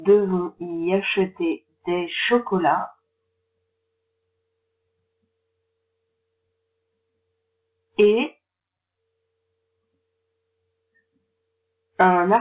devons y acheter des chocolats et un